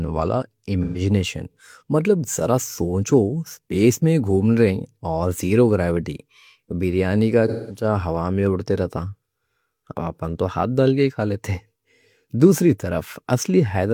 والا امیجینیشن۔ مطلب ذرا سوچو، سپیس میں گھوم رہیں اور زیرو گریویٹی بریانی کا چمچہ ہوا میں اڑتے رہتا۔ ہاں پن تو ہاتھ ڈال کے کھا لیتے۔ دوسری طرف اصلی